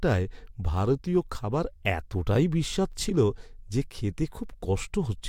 ভারতীয় খাবার এতটাই বিস্বাদ ছিল যে খেতে খুব কষ্ট হচ্ছিল